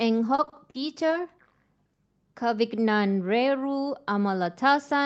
Eng Hock Peter Kavignareru Amallathasan